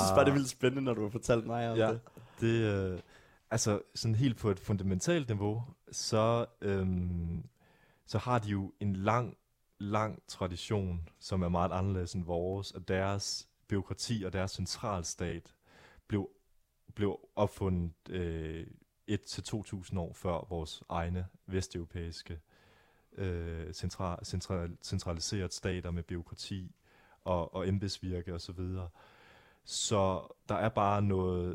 bare, det er vildt spændende, når du har fortalt mig om ja, det. det øh, altså, sådan helt på et fundamentalt niveau, så, øhm, så har de jo en lang, lang tradition, som er meget anderledes end vores, og deres byråkrati og deres centralstat blev, blev opfundet øh, 1-2.000 år før vores egne vesteuropæiske øh, central, centraliseret stater med byråkrati og, og embedsvirke osv. Så, videre. så der er bare noget,